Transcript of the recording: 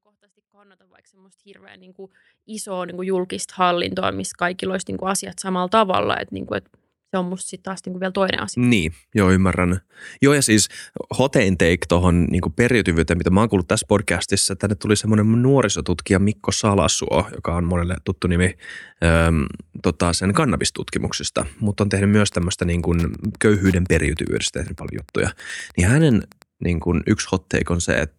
henkilökohtaisesti kannatan vaikka semmoista hirveän niin kuin isoa niin kuin julkista hallintoa, missä kaikilla olisi niin kuin asiat samalla tavalla, että, niin kuin, että se on musta sitten taas niinku vielä toinen asia. Niin, joo ymmärrän. Joo ja siis hotein take tuohon niinku periytyvyyteen, mitä mä oon kuullut tässä podcastissa, tänne tuli semmoinen nuorisotutkija Mikko Salasuo, joka on monelle tuttu nimi äm, tota, sen kannabistutkimuksista, mutta on tehnyt myös tämmöistä niinku köyhyyden periytyvyydestä tehnyt paljon juttuja. Niin hänen niin kuin yksi hot take on se, että